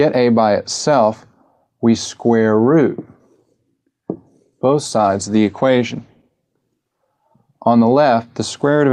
get a by itself, we square root both sides of the equation. On the left, the square root of